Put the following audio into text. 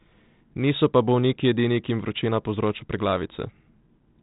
Niso pa bolniki edini, ki jim vročina povzroča preglavice.